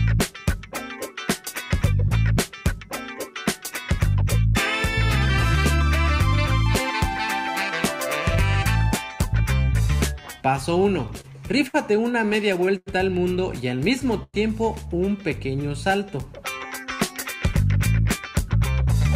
Paso 1. Rífate una media vuelta al mundo y al mismo tiempo un pequeño salto.